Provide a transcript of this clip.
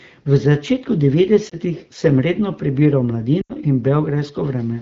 V začetku devetdesetih sem redno prebiral Mladino in beograjsko Vreme.